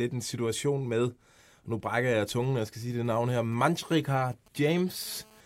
lidt en situation med, nu brækker jeg tungen, jeg skal sige det navn her, Manchrika James